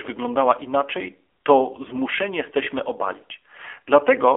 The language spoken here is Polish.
wyglądała inaczej, to zmuszeni jesteśmy obalić. Dlatego,